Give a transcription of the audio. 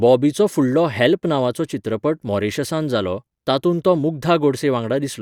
बॉबीचो फुडलो 'हॅल्प' नांवाचो चित्रपट मॉरिशसांत जालो, तातूंत तो मुग्धा गोडसे वांगडा दिसलो.